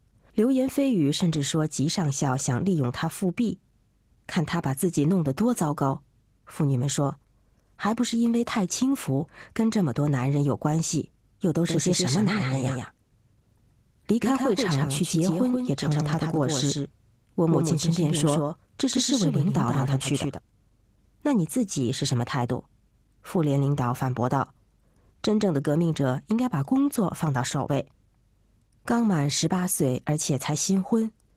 流言蜚语甚至说吉上校想利用她复辟，看她把自己弄得多糟糕。妇女们说，还不是因为太轻浮，跟这么多男人有关系。又都是些什么男人呀？离开会场去结婚也成了他的过失。我母亲身边说：“这是市委领导让他去的。”那你自己是什么态度？妇联领导反驳道：“真正的革命者应该把工作放到首位。”刚满十八岁，而且才新婚，